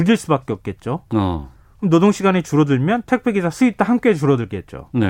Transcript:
줄일 수밖에 없겠죠. 어. 그럼 노동 시간이 줄어들면 택배 기사 수입도 함께 줄어들겠죠. 네.